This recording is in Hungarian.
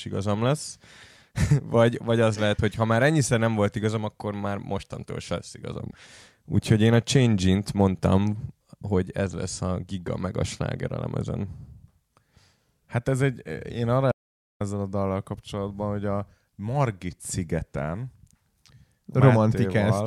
igazam lesz. vagy, vagy az lehet, hogy ha már ennyiszer nem volt igazam, akkor már mostantól se lesz igazam. Úgyhogy én a Changing-t mondtam, hogy ez lesz a giga meg a sláger elemezen. Hát ez egy, én arra ezzel a dallal kapcsolatban, hogy a Margit szigeten romantikáztunk